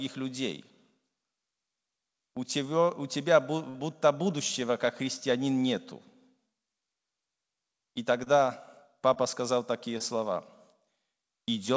людей. У тебя, у тебя будто будущего как христианин нету. И тогда папа сказал такие слова. «Идет